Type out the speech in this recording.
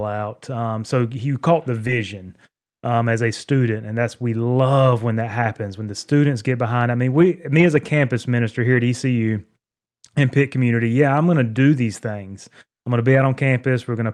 out. Um, so you caught the vision um, as a student, and that's we love when that happens when the students get behind. I mean, we, me as a campus minister here at ECU and Pitt Community, yeah, I'm going to do these things. I'm going to be out on campus. We're going to